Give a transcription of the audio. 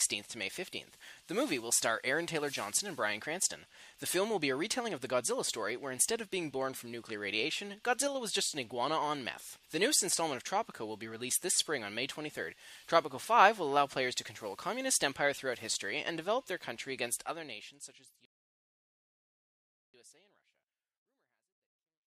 16th to May 15th. The movie will star Aaron Taylor Johnson and Bryan Cranston. The film will be a retelling of the Godzilla story, where instead of being born from nuclear radiation, Godzilla was just an iguana on meth. The newest installment of Tropico will be released this spring on May 23rd. Tropico 5 will allow players to control a communist empire throughout history and develop their country against other nations such as the USA and Russia. Rumor has it that Kim